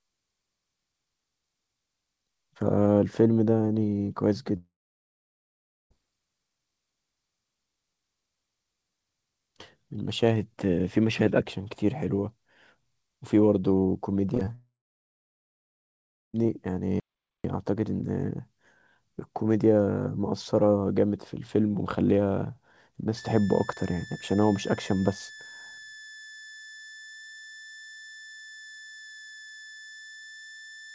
فالفيلم ده يعني كويس جدا المشاهد في مشاهد أكشن كتير حلوة وفي برضه كوميديا فاهمني يعني أعتقد إن الكوميديا مؤثرة جامد في الفيلم ومخليها الناس تحبه أكتر يعني عشان هو مش أكشن بس